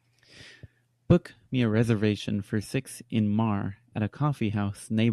Book me a reservation for six in Mar. at a coffeehouse